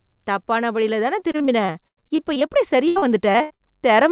தப்பான வழில தான திரும்பின, இப்ப எப்படி சரியா வந்துட்ட. திறம